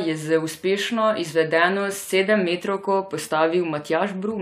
je z uspešno izvedeno sedemmetrovko postavil Matjaž